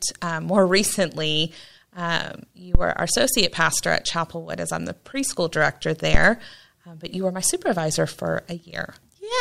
um, more recently, um, you were our associate pastor at Chapelwood as I'm the preschool director there. Um, but you were my supervisor for a year.